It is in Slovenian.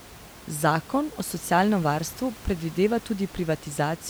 Zakon o socialnem varstvu predvideva tudi privatizacijo